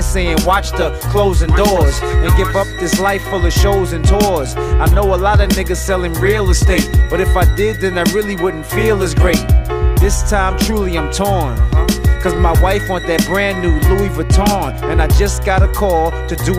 saying, watch the closing doors and give up this life full of shows and tours. I know a lot of niggas selling real estate, but if I did, then I really wouldn't feel as great. This time, truly, I'm torn. Cause my wife want that brand new Louis Vuitton. And I just got a call to do